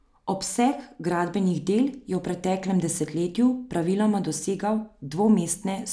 Obseg gradbenih del je v preteklem desetletju praviloma dosegal dvomestne